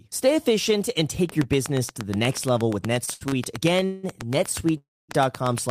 Stay efficient and take your business to the next level with NetSuite. Again, netsuite.com slash